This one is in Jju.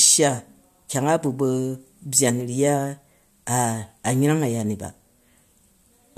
shya kyang a bu ba̱ byaan rya an yreng a̱ ya ni ba.